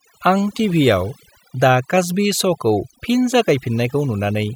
आं टि.भि.आव "दा कस्बी श'"खौ फिन जागायफिननायखौ नुनानै